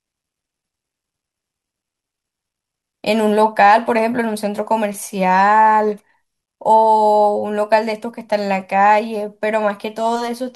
En un local, por ejemplo, en un centro comercial. o un local de estos que está en la calle, pero más que todo de esos